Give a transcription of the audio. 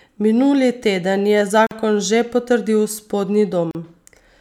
Minuli teden je zakon že potrdil spodnji dom.